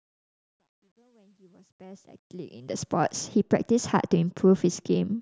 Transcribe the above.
but even when he was best athlete in the sport he practised hard to improve his game